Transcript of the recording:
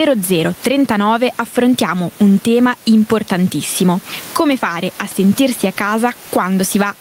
0039 affrontiamo un tema importantissimo, come fare a sentirsi a casa quando si va